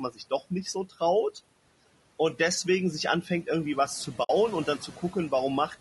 man sich doch nicht so traut und deswegen sich anfängt, irgendwie was zu bauen und dann zu gucken, warum macht